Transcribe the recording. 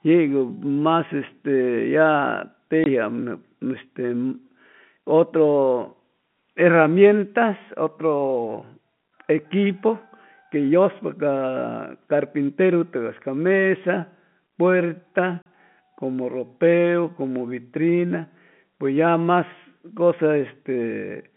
yeg mas este ya tejiam este otro herramienytas otro equipo que yʉspa ca ca carpinteru tʉgas ca mesa, puerta, como ropero, como bitrina pues ya mas cosa este